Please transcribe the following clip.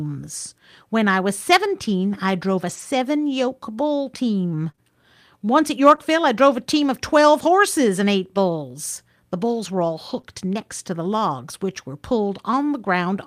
teams. When I was 17, I drove a seven yoke bull team. Once at Yorkville, I drove a team of 12 horses and eight bulls. The bulls were all hooked next to the logs, which were pulled on the ground